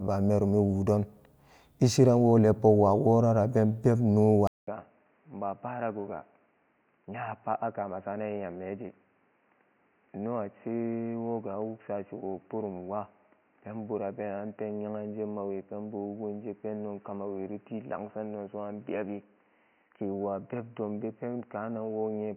meruni ii wudon ishiran wo leppog wa woraran pen beb noo wari kaan mba ba kabenga mba bara guga nyapa aka me sarana inameje inno ashe woga a wug sashi wo purumwa penburaben an pen nya'anje nmawepenbu wu gunje pendo kama weri ti lang san don so ma bebi kewa bebdon bema pen kaan woo nyen